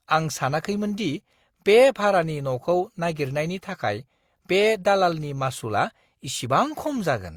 आं सानाखैमोन दि बे भारानि न'खौ नागिरनायनि थाखाय बे दालालनि मासुलआ इसेबां खम जागोन!